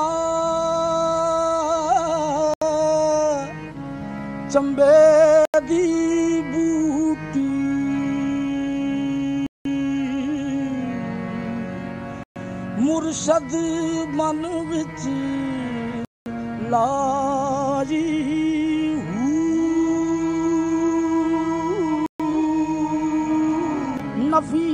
ਚੰਬੇ ਦੀ ਬੂਟੀ ਮੁਰਸ਼ਦ ਮਨ ਵਿੱਚ ਲਾਜੀ ਨਫੀ